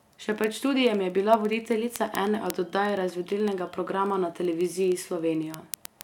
Še pred študijem je bila voditeljica ene od oddaj razvedrilnega programa na Televiziji Slovenija.